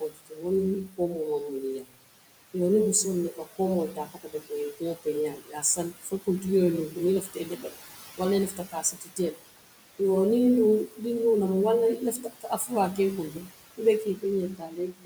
ti teŋ wo muŋ koomoo maŋ mulunyaa iyoo niŋ musoolu loŋ i ka koomoo le taa, kataba ka i kuŋo peñee a la i ye a santi fo kuntiñoo ye loo ko niŋ i lafita i debe la walla i lafi ka a siti teema iyoo niŋ duŋ dindiŋo loŋ walla i lafita afuraa kela i kuŋo to, i be kee peñee le taa la, i